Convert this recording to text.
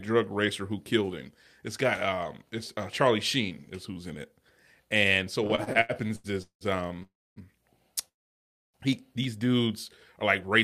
drug racer who killed him. It's got um, it's uh, Charlie Sheen is who's in it, and so what oh. happens is um, he these dudes are like